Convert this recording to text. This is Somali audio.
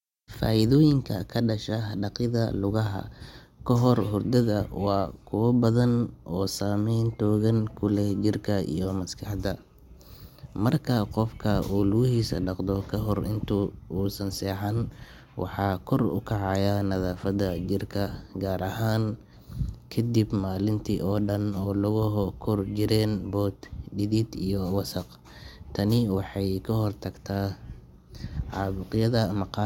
Faa’iidooyinka ka dhasha dhaqidda lugaha kahor hurdada waa kuwo badan oo saameyn togan ku leh jirka iyo maskaxda. Marka qofka uu lugihiisa dhaqdo kahor inta uusan seexan, waxaa kor u kacaya nadaafadda jirka, gaar ahaan kadib maalintii oo dhan oo lugaha ku jireen boodh, dhidid iyo wasakh. Tani waxay ka hortagtaa caabuqyada